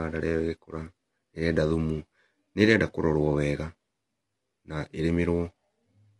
ndare ĩyo ĩgĩkũra nĩ ĩrenda thũmũ nĩ ĩrenda kũrorwo wega na ĩrĩmĩrwo